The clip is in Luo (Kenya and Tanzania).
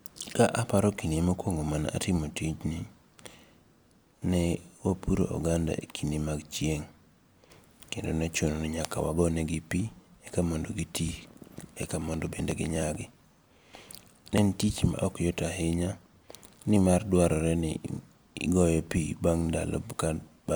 Ka aparo kinde mokuongo' mane atimo tijni, ne wapuro oganda e kinde mag chieng' kendo ne chuno ni nyaka mondo wagonegi pi eka mondo gi ti eka mondo ginyagi, ne en tich ma okyot ahinya nimar dwaroreni igiyo pi